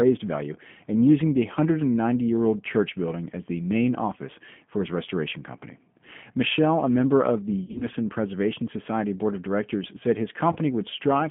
appraised value, and using the 190 year old church building as the main office for his restoration company. Michelle, a member of the Unison Preservation Society Board of Directors, said his company would strive